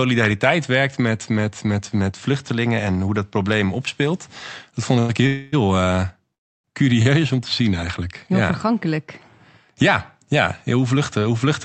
solidariteit werkt met, met, met, met vluchtelingen en hoe dat probleem opspeelt. Dat vond ik heel eh, curieus om te zien eigenlijk. Heel ja. vergankelijk. Ja, ja hoe, vluchtig, hoe vluchtig